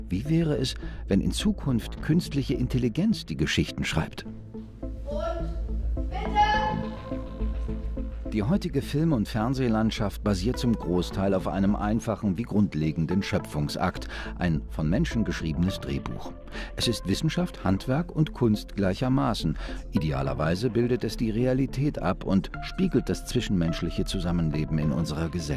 wie wäre es, wenn in Zukunft künstliche Intelligenz die Geschichten schreibt? Die heutige Film- und Fernsehlandschaft basiert zum Großteil auf einem einfachen wie grundlegenden Schöpfungsakt, ein von Menschen geschriebenes Drehbuch. Es ist Wissenschaft, Handwerk und Kunst gleichermaßen. Idealerweise bildet es die Realität ab und spiegelt das zwischenmenschliche Zusammenleben in unserer